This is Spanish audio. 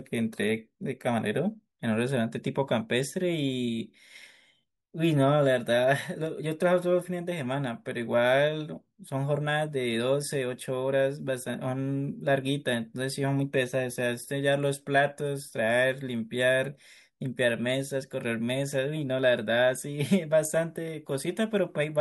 que entré de camarero en un restaurante tipo campestre y. Uy, no, la verdad, lo- yo trabajo todos los fines de semana, pero igual son jornadas de 12 8 horas, bastante, son larguitas, entonces sí son muy pesadas, o sea, es sellar los platos, traer, limpiar, limpiar mesas, correr mesas, uy, no, la verdad, sí, es bastante cosita, pero pues ahí